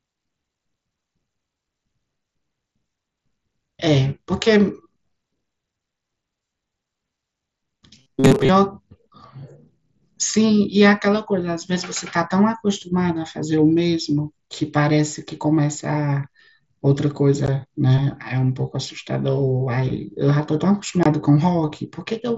É, porque, e o pior, sim, e é aquela coisa, às vezes você tá tão acostumado a fazer o mesmo que parece que começa a Outra coisa, né, é um pouco assustador. ai eu já tô tão acostumado com rock, por que que eu